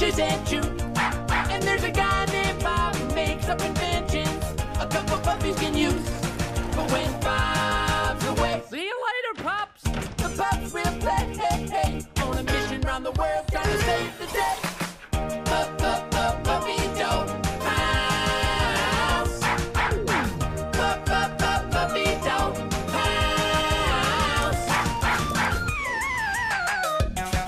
just at you. And there's a guy named Bob who makes up inventions a couple puppies can use. But when Bob's away, see you later, pups. The pups will play.